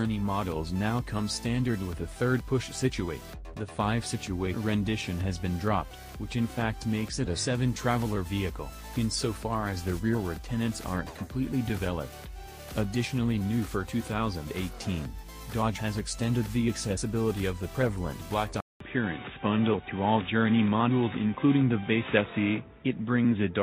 models now comes standard with a third push situate. The 5-situate rendition has been dropped, which in fact makes it a 7-traveler vehicle, insofar as the rearward tenants aren't completely developed. Additionally new for 2018, Dodge has extended the accessibility of the prevalent blacktop appearance bundle to all Journey models including the base SE, it brings a dark